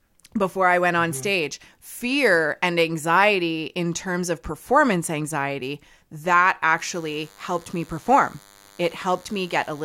before I went on mm-hmm. stage. Fear and anxiety, in terms of performance anxiety, that actually helped me perform. It helped me get a little